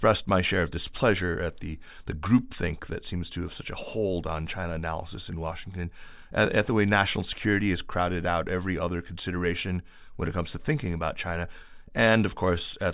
expressed my share of displeasure at the, the groupthink that seems to have such a hold on China analysis in Washington, at, at the way national security has crowded out every other consideration when it comes to thinking about China, and of course at